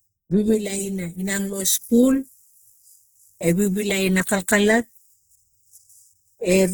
vivitai ina inang lo skul e vivilai ina akalkalat e